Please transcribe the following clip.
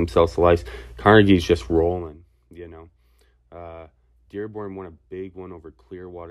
themselves alive. Carnegie's just rolling, you know. Uh, Dearborn won a big one over Clearwater